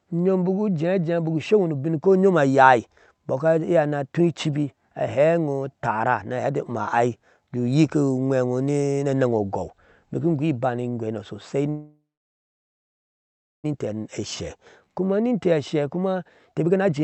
unyom bik ujea jea bik usheŋoni ubinko unyom ayai imbɔ ka iya ni atuu icibi ahɛɛŋo ni atara ma ai je nyik unweŋo ni ened imee ki ingoo iban iyweno sosai ni inte ashɛ kuma ni inte ashe kuma into bik kina ajee